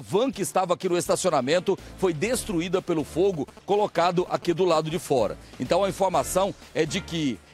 van que estava aqui no estacionamento foi destruída pelo fogo colocado aqui do lado de fora. Então a informação é de que